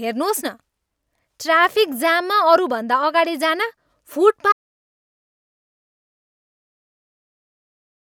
हेर्नुहोस् न, ट्राफिक जाममा अरूभन्दा अगाडि जान फुटपाथमा आउँछ।